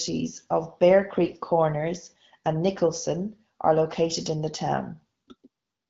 communities of Bear Creek Corners and Nicholson are located in the town.